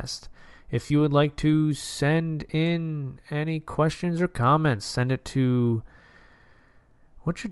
If you would like to send in any questions or comments, send it to. What should